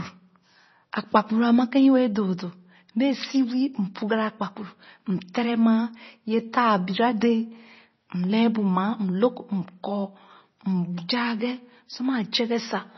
akpakuru a ma kèn i wɛɛ doo doo m bee si wii m bugarra akpakpuru m tere maa yee taa bira dɛɛ m lɛɛ bu maa m lõg m kɔ̃ɔ̃ m zaaghe sor maa zeeghe sa